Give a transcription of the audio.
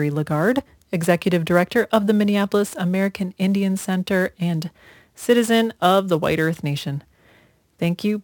Lagarde, Executive Director of the Minneapolis American Indian Center and citizen of the White Earth Nation. Thank you,